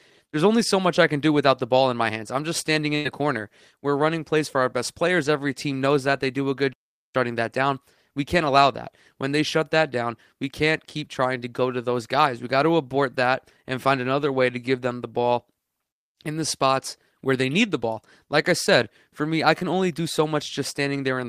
There's only so much I can do without the ball in my hands. I'm just standing in the corner. We're running plays for our best players. Every team knows that. They do a good shutting that down. We can't allow that. When they shut that down, we can't keep trying to go to those guys. We got to abort that and find another way to give them the ball in the spots where they need the ball. Like I said, for me, I can only do so much just standing there in